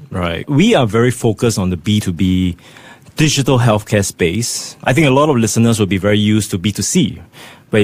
Right. We are very focused on the B2B digital healthcare space. I think a lot of listeners will be very used to B2C, where